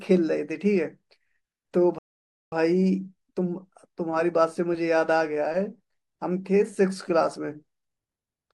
खेल रहे थे ठीक है तो भाई तुम तुम्हारी बात से मुझे याद आ गया है हम थे सिक्स क्लास में